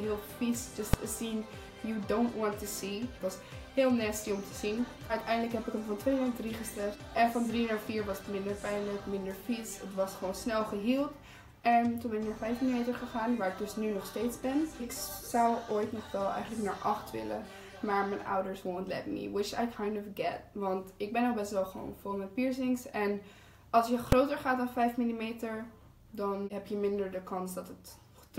heel vies. Just a scene you don't want to see. Het was heel nasty om te zien. Uiteindelijk heb ik hem van 2 naar 3 gesteld. En van 3 naar 4 was het minder pijnlijk, minder vies. Het was gewoon snel geheeld. En toen ben ik naar 5 mm gegaan, waar ik dus nu nog steeds ben. Ik zou ooit nog wel eigenlijk naar 8 willen. Maar mijn ouders won't let me, which I kind of get. Want ik ben al best wel gewoon vol met piercings. En als je groter gaat dan 5 mm, dan heb je minder de kans dat het